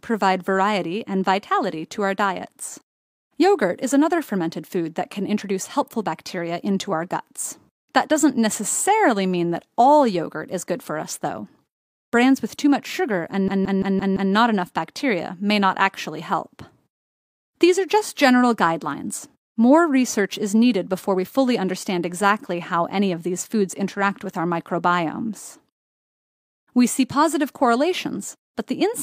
provide variety and vitality to our diets. Yogurt is another fermented food that can introduce helpful bacteria into our guts. That doesn't necessarily mean that all yogurt is good for us, though. Brands with too much sugar and not enough bacteria may not actually help. These are just general guidelines. More research is needed before we fully understand exactly how any of these foods interact with our microbiomes. We see positive correlations, but the